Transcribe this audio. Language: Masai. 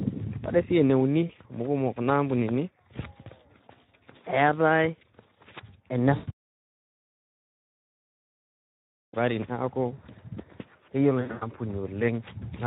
neetae sii ene uni kumok kuna ampunini eetae enesopari neeaku keyioloi Ina ampuni oleng'